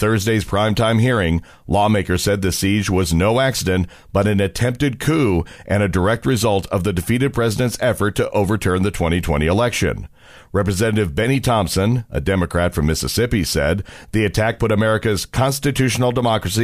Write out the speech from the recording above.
Thursday's primetime hearing, lawmakers said the siege was no accident, but an attempted coup and a direct result of the defeated president's effort to overturn the 2020 election. Representative Bennie Thompson, a Democrat from Mississippi, said the attack put America's constitutional democracy